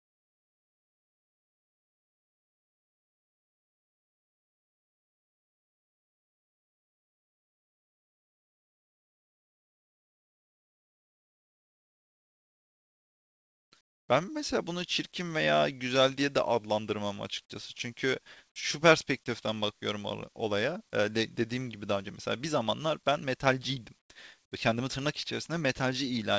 Ben mesela bunu çirkin veya güzel diye de adlandırmam açıkçası. Çünkü şu perspektiften bakıyorum ol- olaya. Ee, de- dediğim gibi daha önce mesela bir zamanlar ben metalciydim. kendimi tırnak içerisinde metalci ilan